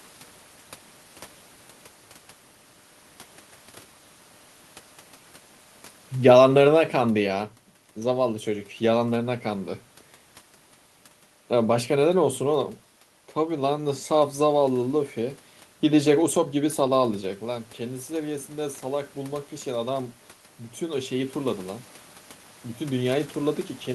Yalanlarına kandı ya. Zavallı çocuk yalanlarına kandı. Ya başka neden olsun oğlum? Tabii lan saf zavallı Luffy gidecek Usopp gibi salağı alacak lan. Kendisi seviyesinde salak bulmak için adam bütün o şeyi turladı lan. Bütün dünyayı turladı ki kendi gibi